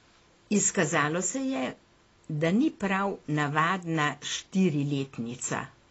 Izkazalo se je, da ni prav navadna štiri letnica.